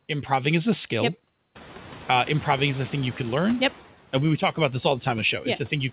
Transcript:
improving is a skill. Yep. Uh, improving is a thing you can learn. Yep. And we talk about this all the time on the show. Yeah. It's a thing you